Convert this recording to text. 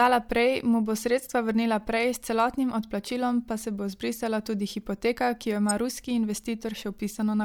prodala prej, mu bo sredstva vrnila prej, s celotnim odplačilom pa se bo zbrisala tudi hipoteka, ki jo ima ruski investitor še vpisano